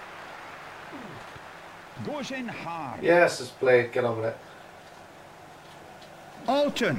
Goes in hard. Yes, it's played. Get on with it. Alton.